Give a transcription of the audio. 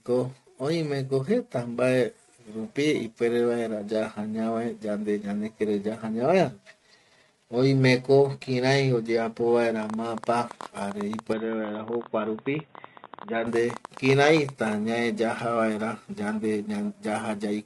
oime ko jeta mbae rupi ipuere vaera yaja ñavae, yande ñanekirei yaja ñavaea rupi, oime ko kirai oyeapo vaera mapa jare ipuere vaera jokua rupi yande kiraita ñae yaja vaera yande yaja